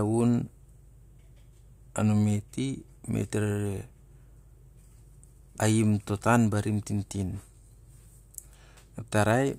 lalaun anumet i, met rere aim to tan barim tintin. Ep tarai